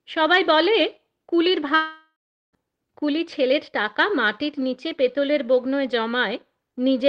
সবাই বলে কুলির ভাগ্য কুলি ছেলের টাকা মাটির নিচে পেতলের বগ্নয় জমায় নিজে